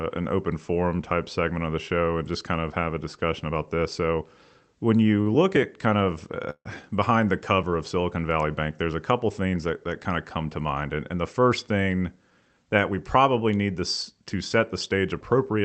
an open forum type segment of the show and just kind of have a discussion about this. So, when you look at kind of uh, behind the cover of Silicon Valley Bank, there's a couple things that, that kind of come to mind. and, and the first thing – that we probably need this to set the stage appropriately